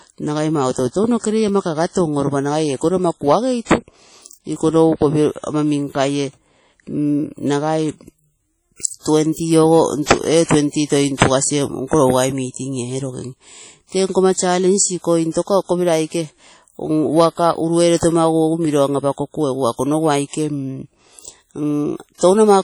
Nagai mautou nokerei toi ama kagatom oo nagai ekoro ama kuageitu, ikonogu kopiro ama mim kaiee mm nagai twenty toi ntugasi nkogai toi meeting erogim. Tee nkoma challenge iko intoko inko kopimo aike work uru erotomaigu egu mino an apakoku, iko nogu aike touno ama